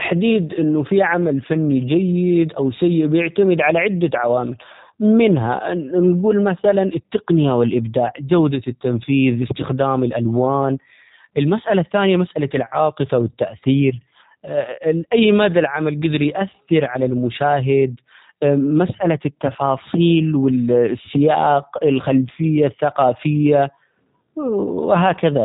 تحديد إنه في عمل فني جيد أو سيء بيعتمد على عدة عوامل منها:-ن- نقول مثلًا التقنية والإبداع جودة التنفيذ ،استخدام الألوان ، المسألة الثانية مسألة العاطفة ،والتأثير لأى مدى العمل قدر يؤثر على المشاهد -م-مسألة التفاصيل، والسياق ،الخلفية الثقافية ،وهكذا